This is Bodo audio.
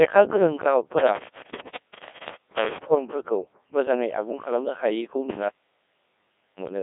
लेखा गोरों ग्राहकफोरा फर्मफोरखौ मोजाङै आबुं खालामनो हायैखौ